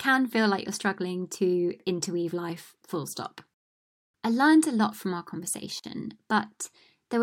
can feel like you're struggling to interweave life full stop. I learned a lot from our conversation, but there